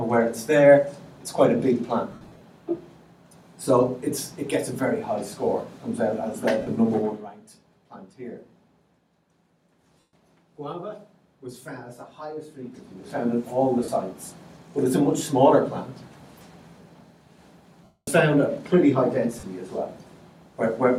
and where it's there, it's quite a big plant. So it's, it gets a very high score, comes out as the, the number one ranked frontier. Guava was found as the highest frequency, It was found in all the sites, but it's a much smaller plant. it's found at pretty high density as well, where, where,